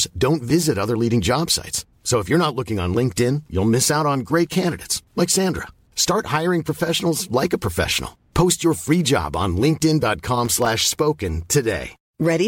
don't visit other leading job sites. So if you're not looking on LinkedIn, you'll miss out on great candidates like Sandra. Start hiring professionals like a professional. Post your free job on linkedin.com/spoken today. Ready